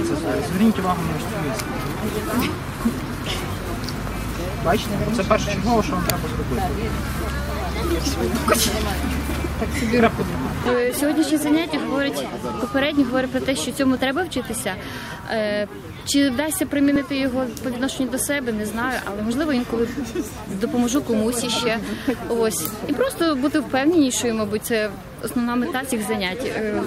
зверніть увагу на ось цю Бачите, це перше чергове, що вам треба зробити. Е, сьогоднішнє заняття говорить попередні, говорить про те, що цьому треба вчитися. Е, чи вдасться примінити його по відношенню до себе, не знаю, але можливо інколи допоможу комусь іще. Ось і просто бути впевненішою, мабуть, це основна мета цих занять. Е,